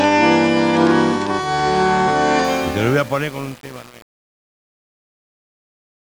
lo voy a poner con un tema nuestro, un tema